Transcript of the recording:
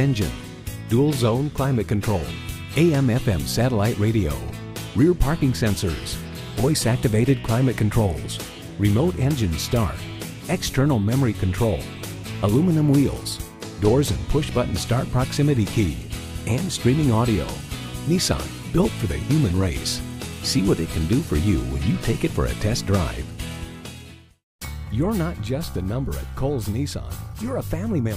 engine, dual zone climate control, AM FM satellite radio, rear parking sensors, voice activated climate controls, remote engine start, external memory control, aluminum wheels, doors and push button start proximity key, and streaming audio. Nissan, built for the human race. See what it can do for you when you take it for a test drive. You're not just a number at Cowles Nissan. You're a family